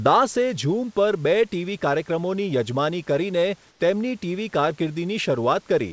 દાસે ઝૂમ પર બે ટીવી કાર્યક્રમોની યજમાની કરીને તેમની ટીવી કારકિર્દીની શરૂઆત કરી.